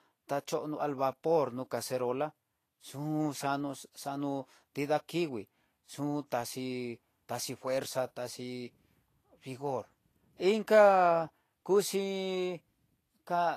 dachonro al vapor nu caserola xun xano xano nida kingui xhukaxi taxhi nguerxa taxhi fijor, inka kuxhi